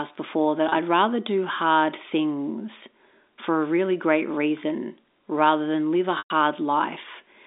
before that I'd rather do hard things for a really great reason rather than live a hard life